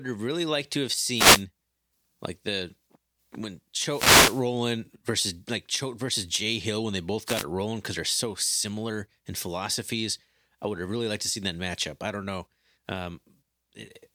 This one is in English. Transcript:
have really liked to have seen like the when Choate had it rolling versus like Choate versus Jay Hill when they both got it rolling because they're so similar in philosophies. I would have really liked to see that matchup. I don't know. Um, it,